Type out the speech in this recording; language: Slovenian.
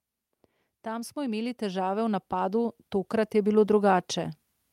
Tam smo imeli težave v napadu, tokrat je bilo drugače.